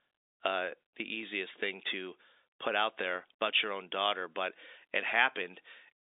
uh, the easiest thing to put out there about your own daughter, but it happened.